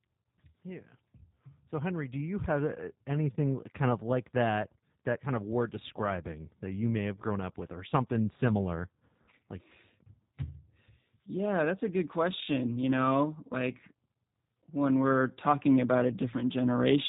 Yeah. yeah. So Henry, do you have uh, anything kind of like that? That kind of word describing that you may have grown up with, or something similar, like. Yeah, that's a good question. You know, like when we're talking about a different generation,